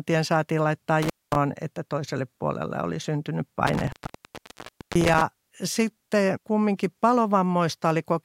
tien saatiin laittaa jonoon, että toiselle puolelle oli syntynyt sitten kumminkin palovammoista oli